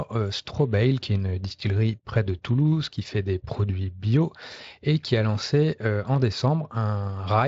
euh, Strobale, qui est une distillerie près de Toulouse, qui fait des produits bio et qui a lancé en décembre un rail,